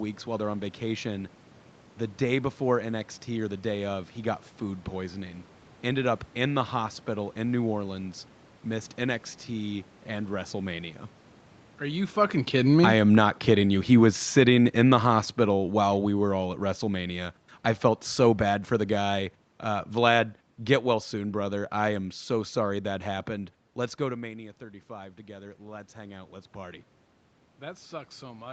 weeks while they're on vacation. The day before NXT or the day of, he got food poisoning. Ended up in the hospital in New Orleans, missed NXT and WrestleMania. Are you fucking kidding me? I am not kidding you. He was sitting in the hospital while we were all at WrestleMania. I felt so bad for the guy. Uh, Vlad, get well soon, brother. I am so sorry that happened. Let's go to Mania 35 together. Let's hang out. Let's party. That sucks so much,